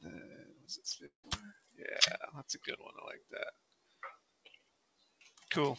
then, was it spacebar? Yeah, that's a good one, I like that. Cool.